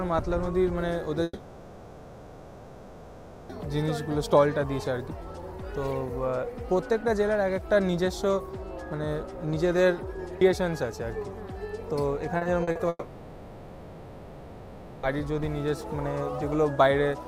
মাতলা নদীর মানে ওদের জিনিসগুলো স্টলটা দিয়েছে আর কি তো প্রত্যেকটা জেলার এক একটা নিজস্ব মানে নিজেদের ক্রিয়েশনস আছে আর কি তো এখানে যেরকম দেখতে বাড়ির যদি নিজের মানে যেগুলো বাইরে